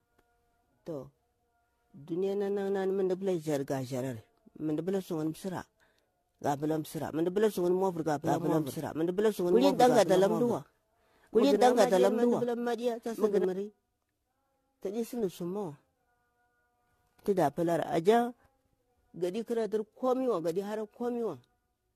to duniya na nan na ni mu mda pula zhari ga zharari mamda pula msira gah pula msira, mu mda pula zhari ga zharari kulini da ghata landuwa mugana madiya mda pila miɗiyan ta sun mri tadi sun summawa tuda pilari asha gadi karatur komi wa